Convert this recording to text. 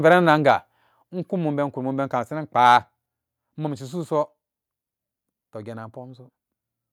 samberananga inkummumbeen in kurimumbeen kamasanan kpaa in momshi su'uso togenagan pogumso